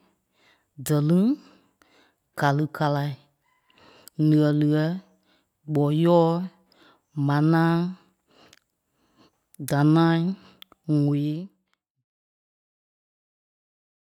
Dɛ́lɛŋ Gâli kalai Niɣɛ liɣɛi Gbɔɔyɔɔ̂i Manâai Danai ŋweei Bɔ̂rɔŋ kpálai kpaa máŋ Kùmɔŋ